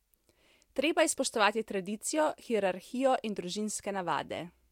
Treba je spoštovati tradicijo, hierarhijo in družinske navade.